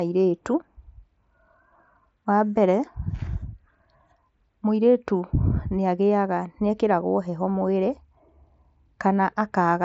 airĩtu, wa mbere, mũirĩtu nĩ agĩaga, nĩ ekĩragwo heho mwĩrĩ, kana akaga